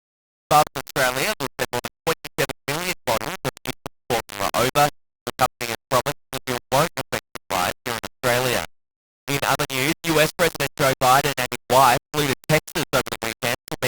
Bubs Australia will send more than 27 million bottles of infant formula over. The company has promised that the deal won't affect supplies here in Australia. In other news, US President Joe Biden and his wife flew to Texas over the weekend to meet